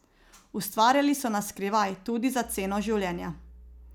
Ustvarjali so na skrivaj, tudi za ceno življenja.